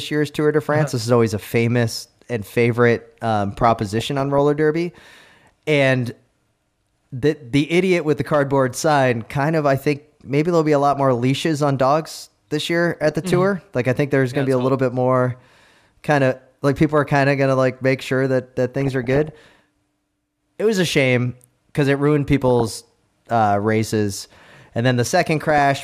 year's Tour de uh-huh. France. Yeah. This is always a famous and favorite um, proposition on Rouleur Derby, and the the idiot with the cardboard sign kind of I think maybe there'll be a lot more leashes on dogs this year at the mm-hmm. tour. Like I think there's going to yeah, be a little bit more kind of like people are kind of going to like make sure that that things are good it was a shame because it ruined people's uh, races. And then the second crash